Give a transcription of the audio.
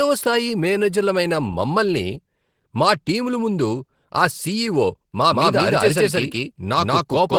స్థాయి మేనేజర్లమైన మమల్ని, మా టీముల ముందు ఆ సీఈఓ మా మీద అరిచేసరికి , నాకు కోపం